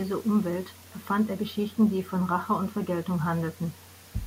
diese Umwelt erfand er Geschichten, die von Rache und Vergeltung handelten.